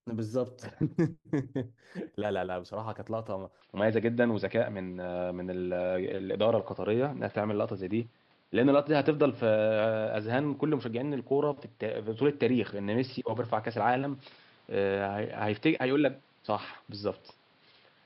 بالظبط لا لا لا بصراحة كانت لقطة مميزة جدا وذكاء من آه، من ال- آه، الإدارة القطرية إنها تعمل لقطة زي دي لأن اللقطة دي هتفضل في آه، أذهان كل مشجعين الكورة في, الت... في طول التاريخ إن ميسي هو بيرفع كأس العالم آه، هي- هيفتكر هيقول لك صح بالظبط